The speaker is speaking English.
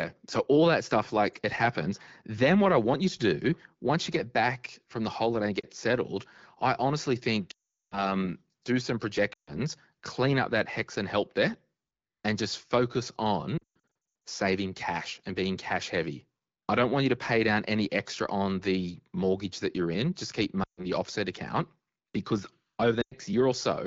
So all that stuff, like it happens. Then what I want you to do, once you get back from the holiday and get settled, I honestly think um, do some projections, clean up that HECS and help debt, and just focus on saving cash and being cash heavy. I don't want you to pay down any extra on the mortgage that you're in. Just keep money the offset account because over the next year or so,